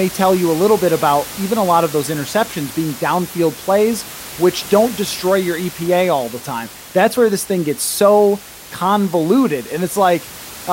may tell you a little bit about even a lot of those interceptions being downfield plays, which don't destroy your EPA all the time. That's where this thing gets so convoluted. And it's like,